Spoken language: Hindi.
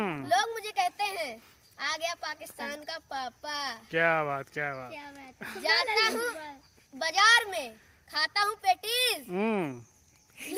लोग मुझे कहते हैं आ गया पाकिस्तान का पापा क्या बात क्या बात जाता हूँ बाजार में खाता हूँ पेटीज